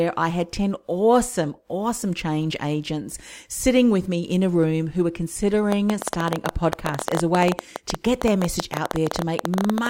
I had 10 awesome, awesome change agents sitting with me in a room who were considering starting a podcast as a way to get their message out there to make much